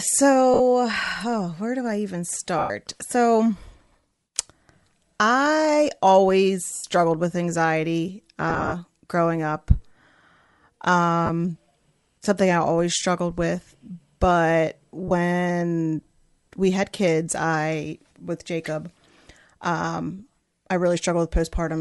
So, oh, where do I even start? So, I always struggled with anxiety uh, growing up. Um, something I always struggled with. But when we had kids, I, with Jacob, um, I really struggled with postpartum